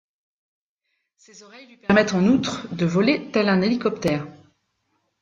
Ses oreilles lui permettent, en outre, de voler tel un hélicoptère.